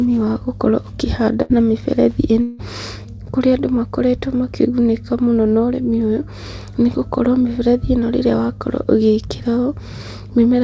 wa gũkorwo ũkĩhanda na mĩberethi ĩno, kũrĩa andũ makoretwo makĩgunĩka mũno na ũrĩmi ũyũ, nĩgũkorwo mĩberethi ĩno rĩrĩa wakorwo ũgĩĩkĩra ũũ, mĩmera